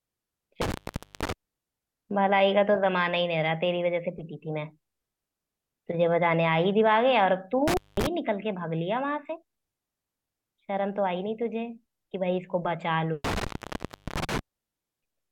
भलाई का तो जमाना ही नहीं रहा तेरी वजह से पिटी थी मैं तुझे बचाने आई थी भागे और अब तू निकल के भाग लिया वहां से शर्म तो आई नहीं तुझे कि भाई इसको बचा लूं